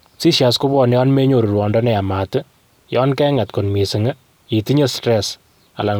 seizures kopwone yon menyoru rwondo ne yamat yon kenget kot mising, itinye stress alan